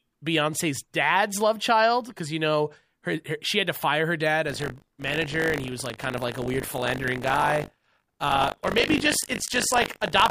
Beyonce's dad's love child because you know her, her, she had to fire her dad as her manager and he was like kind of like a weird philandering guy. Uh, or maybe just it's just like